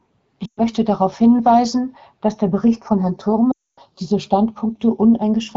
Ich möchte darauf hinweisen, dass der Bericht von Herrn Turmes diese Standpunkte uneingeschränkt